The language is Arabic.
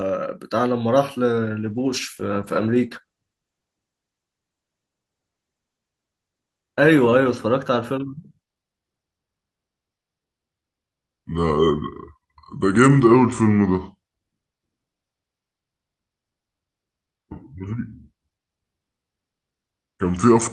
بتاع لما راح ل- لبوش في... في امريكا ايوه ايوه اتفرجت على الفيلم ده ده ده جامد قوي الفيلم ده كان فيه افكار